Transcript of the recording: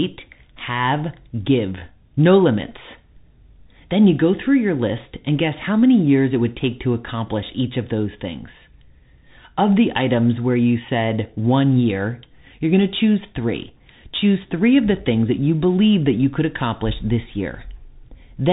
have, give. No limits. Then you go through your list and guess how many years it would take to accomplish each of those things. Of the items where you said one year, you're going to choose three. Choose three of the things that you believe that you could accomplish this year.